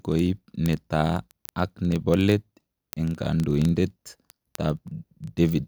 koip netaa ak nepo let en kandoitet ap Davidson